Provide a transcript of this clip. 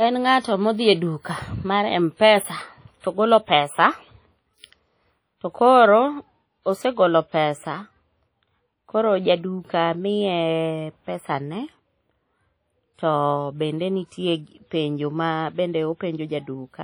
En ng'ato modhi e duka mar mpesa togolo pesa to koro osegolo pesa koro jaduka miye pesane, to bende nitie penjo mabende openjo jaduka